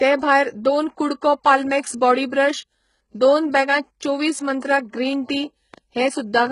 ते भायर दोन कु़डको पाल्मेक्स बॉडी ब्रश, दोन बॅगां चोवीस मंत्रा ग्रीन टी हें सुद्दा